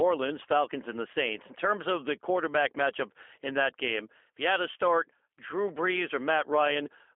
Orleans, Falcons and the Saints. In terms of the quarterback matchup in that game, if you had to start Drew Brees or Matt Ryan,